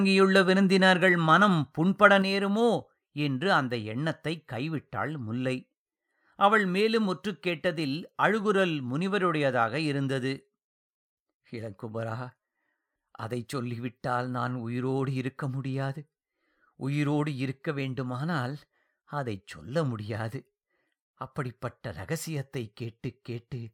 தங்கியுள்ள விருந்தினர்கள் மனம் புண்பட நேருமோ என்று அந்த எண்ணத்தை கைவிட்டாள் முல்லை அவள் மேலும் முற்று கேட்டதில் அழுகுரல் முனிவருடையதாக இருந்தது இளங்குமரா அதை சொல்லிவிட்டால் நான் உயிரோடு இருக்க முடியாது உயிரோடு இருக்க வேண்டுமானால் அதைச் சொல்ல முடியாது அப்படிப்பட்ட ரகசியத்தை கேட்டு கேட்டு